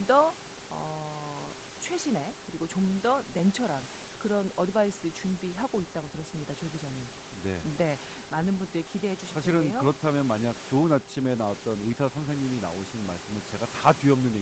더 어. 최신의 그리고 좀 더 냉철한 그런 어드바이스 준비하고 있다고 들었습니다. 조 기자님. 네. 네. 많은 분들 기대해 주실 사실은 텐데요. 그렇다면 만약 좋은 아침에 나왔던 의사 선생님이 나오신 말씀을 제가 다 뒤엎는